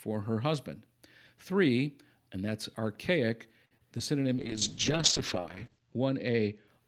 for her husband. Three, and that's archaic, the synonym is justify, 1a,